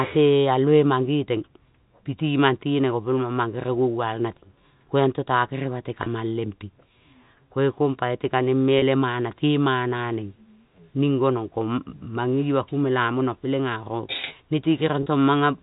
e al me mange leng piti mang leneng ko pel mong mangerei ngo al nating ko ante ta gerel bata kamang lempe. Ko io kot kong paite ka neng me le maila lemana neng, ningonong ko mange ma kumela mono peleng ea oro nete kenongtong manga